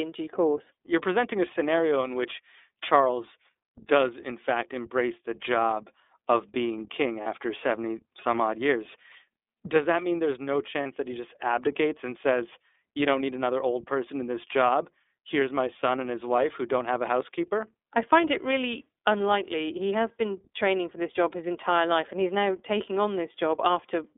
in due course. You're presenting a scenario in which Charles does in fact embrace the job of being king after 70 some odd years. Does that mean there's no chance that he just abdicates and says, You don't need another old person in this job? Here's my son and his wife who don't have a housekeeper? I find it really unlikely. He has been training for this job his entire life, and he's now taking on this job after